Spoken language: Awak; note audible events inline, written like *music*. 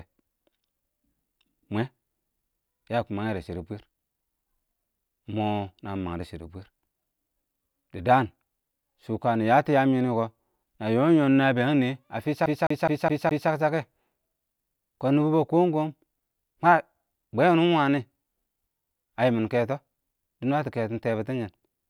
*noise* mwɛ, yə məgɛ dɛ shɪdʊ bwɪr. ɪng mɔ nəmɪ məngdʊ shɪdɔ bwɪr, *noise* dɪ dəən sʊ kənɪ yatɔ yəən yɛ nɪnɪkɔ nə yɔɔm-yɔɔm nəbɪyəng nɪyɛ ə fɪ sək-sək kɛ, kɔɔn nɪbʊ bə kɔɔm-kɔɔm ba, bə bwɛ wʊnʊ ɪng wənɪ, ə yɪmɪn kɛtɔ, dɪ nwətɔ kɛtɔn tɛn bɪ tɪnshɪn,